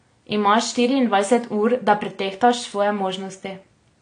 Imaš štiriindvajset ur, da pretehtaš svoje možnosti.